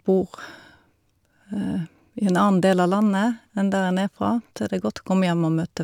bor i en annen del av landet enn der en er fra, så er det godt å komme hjem og møte